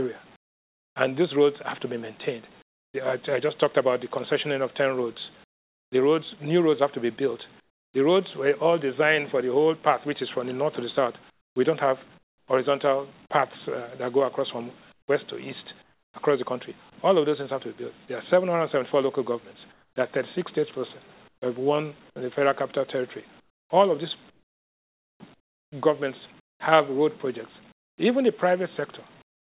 and these roads have to be maintained. I just talked about the concessioning of 10 roads the roads, new roads have to be built. The roads were all designed for the whole path, which is from the north to the south. We don't have horizontal paths uh, that go across from west to east across the country. All of those things have to be built. There are 774 local governments. There are 36 states plus one the federal capital territory. All of these governments have road projects. Even the private sector